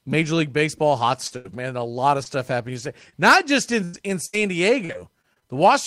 Major League Baseball hot stove. Man, a lot of stuff happening. Not just in in San Diego. The Washington